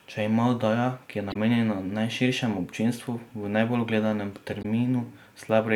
Če ima oddaja, ki je namenjena najširšemu občinstvu, v najbolj gledanem terminu slab